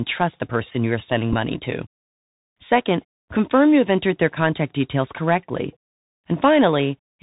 and trust the person you are sending money to. Second, confirm you have entered their contact details correctly. And finally,